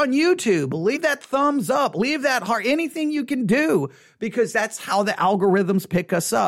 on YouTube, leave that thumbs up, leave that heart, anything you can do because that's how the algorithms pick us up.